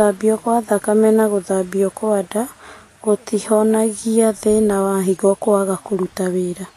Gũthambio gwa thakame na gũthambio gwa nda gũtihonagia thĩna wa higo kwaga kũruta wĩra